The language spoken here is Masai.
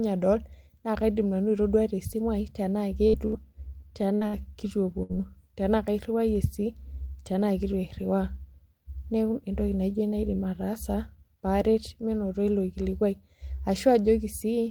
inye edol naa kaidim nanu aitodua tesimu aia tenaa keetuo tenaa kitu eponu tenaa kairriwayie sii tenaa keitu airriwaa neku entoki naijio aidim ataasa paaret minoto ilo kilikuai ashua ajoki sii